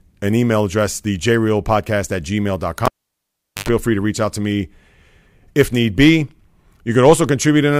an email address, the Podcast at gmail.com. feel free to reach out to me if need be. You could also contribute in